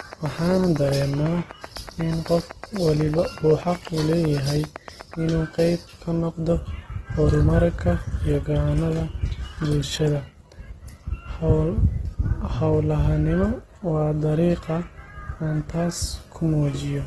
.waxana dareema iin qof walba xaq uleyahy inuu qeyb ka noqdo hormurka iyo gacanada bulshada. howlanima wa dariqa aan taas kumujiya.